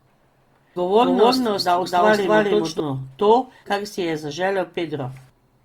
Odgovornost, da ustvarimo točno to, kar si je zaželel Pedro.